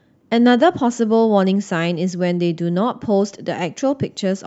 another possible warning sign is when they do not post the actual pictures